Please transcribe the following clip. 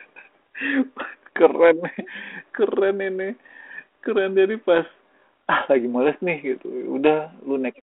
Keren. Keren ini. Keren jadi pas ah lagi males nih gitu. Udah lu naik